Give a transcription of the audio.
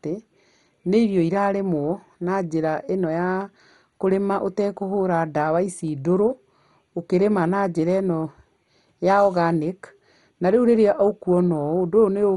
atĩ, nĩ irio irarĩmwo na njĩra ĩno ya kũrĩma ũtekũhũra ndawa ici ndũrũ, ũkĩrĩma na njĩra ĩno ya organic na rĩu rĩrĩ ũkuona ũũ ũndũ ũyũ nĩ